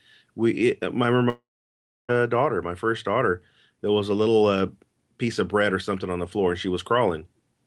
we it, I remember my uh, daughter, my first daughter. There was a little uh, piece of bread or something on the floor, and she was crawling.